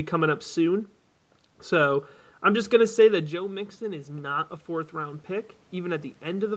coming up soon. So I'm just going to say that Joe Mixon is not a fourth round pick, even at the end of the fourth